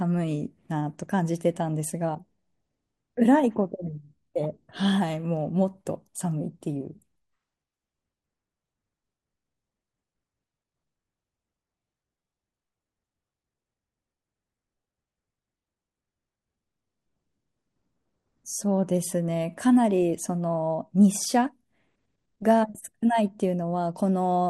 寒いなと感じてたんですが、暗いことによって、はい、もうもっと寒いっていう。そうですね。かなりその日射が少ないっていうのは、この